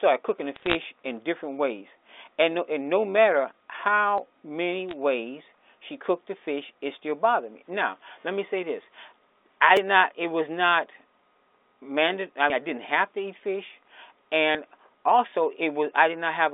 started cooking the fish in different ways. And no, and no matter how many ways she cooked the fish, it still bothered me. Now, let me say this. I did not, it was not mandated. I mean, I didn't have to eat fish. And also it was I did not have